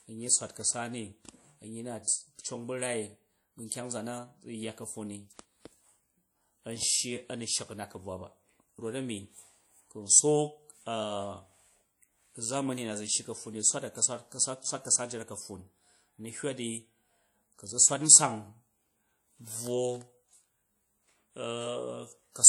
nyyi swatka̱sa ni nyyi na cong ba̱ rai bu̱ nkyang nzaan na zu yya ka̱pffun ni an shyi a̱ nu shek a̱ nat ka̱bvwa ba rot a̱mi kun sook uzamani na zu nshyi ka̱pffun ni swat da z ka̱sa swat swat ka̱sa njit da ka̱pffun, zeni hywa di ku zu swat nsang bvwo au ka̱sa